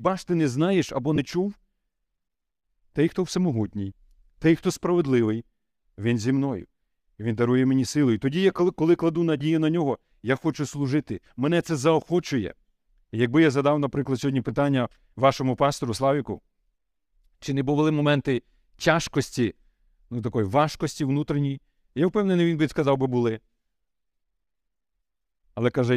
ж ти не знаєш або не чув? Той, хто всемогутній, той, хто справедливий, він зі мною. Він дарує мені силу. І тоді, я, коли, коли кладу надію на нього, я хочу служити. Мене це заохочує. І якби я задав, наприклад, сьогодні питання вашому пастору Славіку, чи не були моменти тяжкості, ну такої важкості внутрішній, я впевнений, він би сказав би були. Але каже,